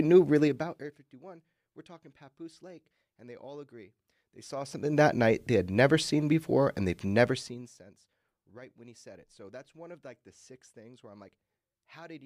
knew really about Area 51. We're talking Papoose Lake, and they all agree. They saw something that night they had never seen before, and they've never seen since, right when he said it. So that's one of like the six things where I'm like, how did